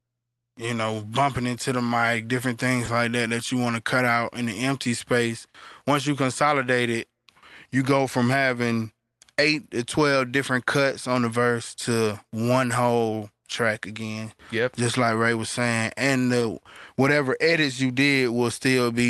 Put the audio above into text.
you know, bumping into the mic, different things like that that you want to cut out in the empty space. Once you consolidate it, you go from having eight to twelve different cuts on the verse to one whole track again. Yep. Just like Rai was saying, and the whatever edits you did will still